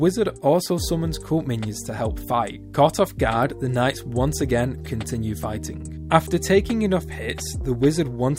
wizard also summons cult minions to help fight. Caught off guard, the knights once again continue fighting. After taking enough hits, the wizard once